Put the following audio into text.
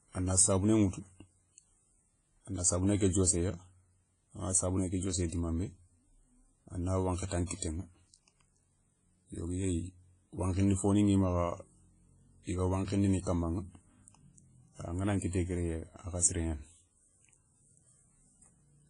a na sabouné ηutu a na sabouné ké diosséya, angana sabouné ké diosséye dimanbé a na wankhi tan kitéηa. Yogoni yéyi wankhindi fo ni ηi makha i ga wankhidini kamaηa angana nkité ké réye a kha sirégnani.